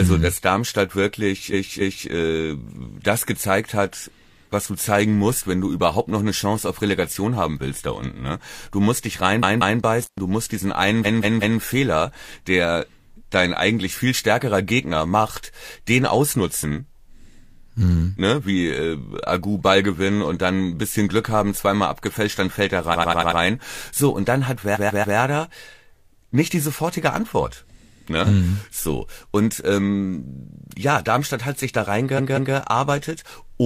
Also, mhm. dass Darmstadt wirklich äh, das gezeigt hat, was du zeigen musst, wenn du überhaupt noch eine Chance auf Relegation haben willst da unten. Ne? Du musst dich reinbeißen, du musst diesen einen Fehler, der dein eigentlich viel stärkerer Gegner macht, den ausnutzen. Mhm. Ne, wie äh, Agu Ball gewinnen und dann ein bisschen Glück haben, zweimal abgefälscht, dann fällt er rein. So, und dann hat Werder nicht die sofortige Antwort. Ne? Mhm. So. Und ähm, ja, Darmstadt hat sich da reingearbeitet,